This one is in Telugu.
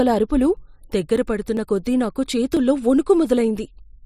అరుపులు దగ్గర పడుతున్నకొద్దీ నాకు చేతుల్లో వణుకు మొదలయింది.